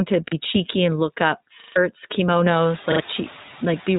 to be cheeky and look up skirts, kimonos, like che- like be